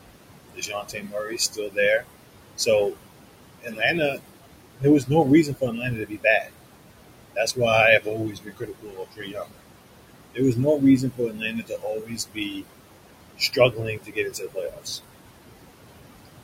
DeJounte Murray still there. So Atlanta, there was no reason for Atlanta to be bad. That's why I have always been critical of Trae Young. There was no reason for Atlanta to always be struggling to get into the playoffs.